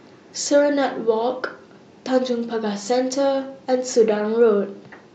Serenade Walk Tanjong Pagar Centre and Sudan Road